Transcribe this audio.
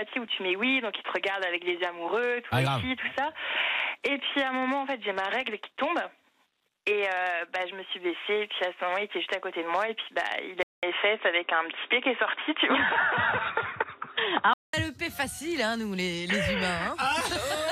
papier, où tu mets oui, donc il te regarde avec les amoureux, tout, ah, tout ça. Et puis à un moment, en fait, j'ai ma règle qui tombe. Et euh, bah, je me suis baissée, et puis à ce moment, là il était juste à côté de moi, et puis bah, il a eu mes fesses avec un petit pied qui est sorti, tu vois. Ah, on a le P facile, hein, nous, les, humains. Hein. Ah. ouais,